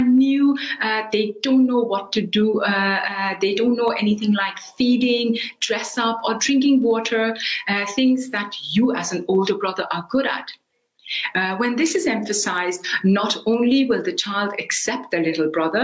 and new uh, they don't know what to do uh, uh they don't know anything like feeding dress up or drinking water uh, things that you as an older brother are good at uh, when this is emphasized, not only will the child accept the little brother,